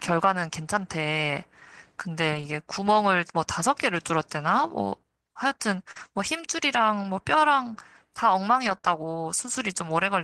결과는 괜찮대. 근데 이게 구멍을 뭐 다섯 개를 뚫었대나? 뭐 하여튼 뭐 힘줄이랑 뭐 뼈랑 다 엉망이었다고 수술이 좀 오래